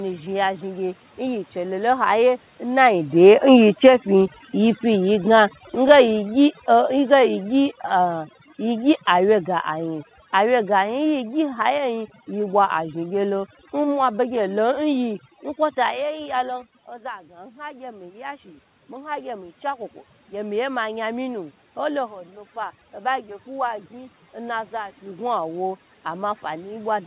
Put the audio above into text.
nu zhn ya zhn gyu nyi chilo nha yiye nyin zoye yichifiyi yifi gna yi gyi awye ga ayi awye yinyi gyi hayi ye yin yi bwa azhn yela nmwabe gye lo nyi oza gna nhagye miyashi gye nhagye micha kwokwo gye miye mayan minu holo ho nufa hoba gye fiwa gni na za fi gwa wo ama fanuyi bwa